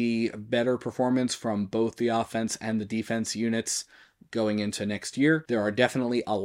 better performance from both the offense and the defense units going into next year. There are definitely a